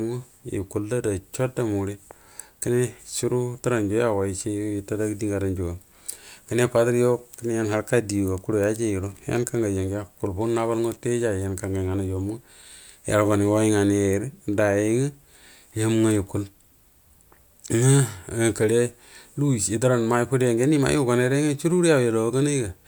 ngwə yukual də ada cat a mu gəre kəne wate cuəru dəran juo yau ga yəce yu yəta dagə dienadan yu ga kəne kuwa dərə yan haraka dieyyuga kuruə yajay guvro yan kangan ya ngra, gufugu ngərə nabal ngwo wate yijay yan kangaiy nganay you ngwə yaru ganay way nganayyayr dayyay ngwə həm ngwə yəkual, ngwo kare lugusni dəran may dude gyen yema yu nganay ray ngwə, curu gurroo yau yalaw yu a’ ganay ga,